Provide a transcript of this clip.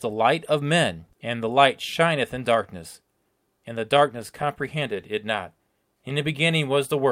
the light of men, and the light shineth in darkness, and the darkness comprehended it not. In the beginning was the